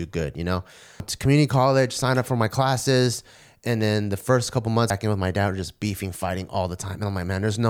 good. You know. went to community college, signed up for my classes, and then the first couple months back in with my dad, just beefing, fighting all the time. And I'm like, man, there's no